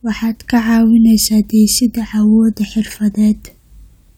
Waxaad ka caawinaysaa dhisidda awoodda xirfadeed.